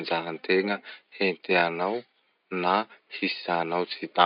fanatanjahantena henteanao na hisànao tsy